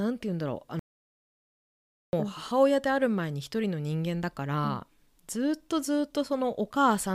なんて言うんだろう。あも母親である前に一人の人間だから、うんずっとずっとそのお母さ